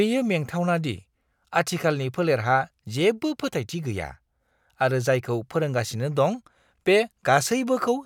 बेयो मेंथावना दि आथिखालनि फोलेरहा जेबो फोथायथि गैया आरो जायखौ फोरोंगासिनो दं बे गासैबोखौ